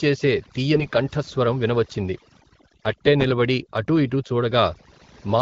చేసే, తీయని కంఠస్వరం, వినవచ్చింది, అట్టే నిలబడి, అటుఇటు చూడగా,